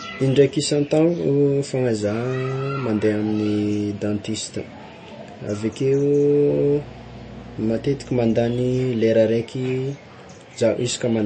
Indraiky isan-taogno fogna zah mande amy dentista, aveke matetiky mandany lera araiky zah isaky mande